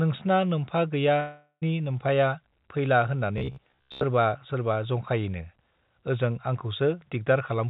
नोंस्त्रा नोमफा गैया नोमफाया फैला होनानै सोरबा सोरबा जंखायोनो ओजों आंखौसो दिगदार